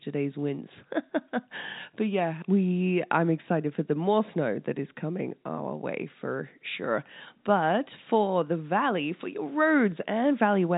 yesterday's winds. but yeah, we, I'm excited for the more snow that is coming our way for sure. But for the valley, for your roads and valley